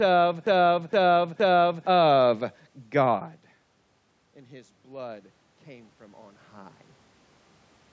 of God. And his blood came from on high.